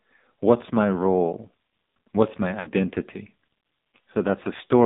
What's my role? What's my identity? So that's a